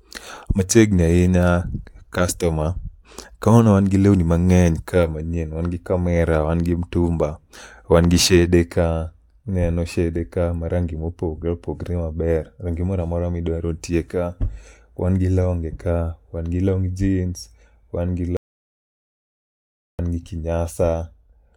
Machiegni ahinya kastoma, kawuono wan gi lewni ka manyien. Wan gi kamera, wan gi mtumba, wan gi shede ka, ineno shede ka ma rangi mopogre opogre maber. Rangi moramora midwaro nitie ka, wan gi longe ka, wan gi long' jins, wan gi wan gi kinyasa,